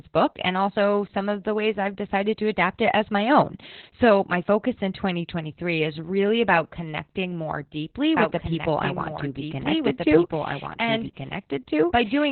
his book, and also some of the ways I've decided to adapt it as my own. So, my focus in 2023 is really about connecting more deeply with the people I want to be connected to. And by doing